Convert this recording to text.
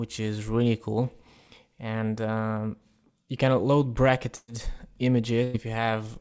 which is really cool. And um, you can load bracketed images if you have